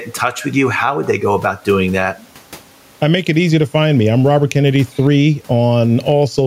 in touch with you, how would they go about doing that? I make it easy to find me. I'm Robert Kennedy 3 on all